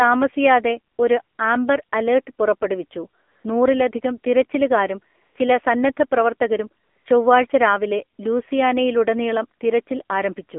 താമസിയാതെ ഒരു amber alert പുറപ്പെടുവിച്ചു, നൂറിലധികം തിരച്ചിലുകാരും, ചില സന്നദ്ധപ്രവർത്തകരും, ചൊവ്വാഴ്ച രാവിലെ ലൂസിയാനയിലുടനീളം തിരച്ചിൽ ആരംഭിച്ചു.